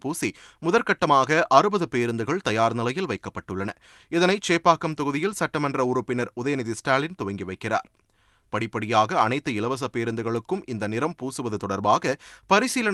பூசி முதற்கட்டமாக அறுபது பேருந்துகள் தயார் நிலையில் வைக்கப்பட்டுள்ளன இதனை சேப்பாக்கம் தொகுதியில் சட்டமன்ற உறுப்பினர் உதயநிதி ஸ்டாலின் துவங்கி வைக்கிறார் படிப்படியாக அனைத்து இலவச பேருந்துகளுக்கும் இந்த நிறம் பூசுவது தொடர்பாக பரிசீலனை